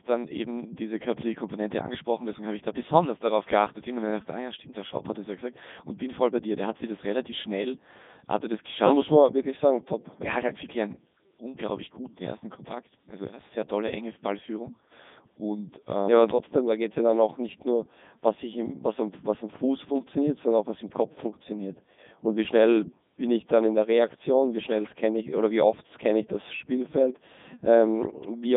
dann eben diese körperliche Komponente angesprochen, deswegen habe ich da besonders darauf geachtet, immer gedacht, ah ja, stimmt, der Shop hat das ja gesagt, und bin voll bei dir, der hat sich das relativ schnell, hat er das geschafft. Da muss man wirklich sagen, top. Ja. Er hat halt wirklich einen unglaublich guten ersten Kontakt, also eine sehr tolle, enge Ballführung und, ähm, ja, aber ähm, trotzdem, da geht es ja dann auch nicht nur, was, ich im, was, am, was am Fuß funktioniert, sondern auch, was im Kopf funktioniert. Und wie schnell bin ich dann in der Reaktion, wie schnell scanne ich oder wie oft scanne ich das Spielfeld, ähm, wie